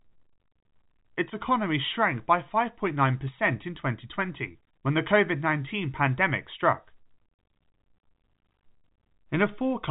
Its economy shrank by 5.9% in 2020 when the COVID 19 pandemic struck. In a forecast